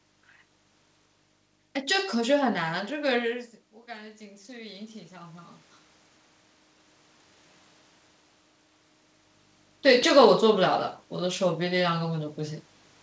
哎，这可是很难啊这个是我感觉仅次于引体向上。对，这个我做不了的，我的手臂力量根本就不行。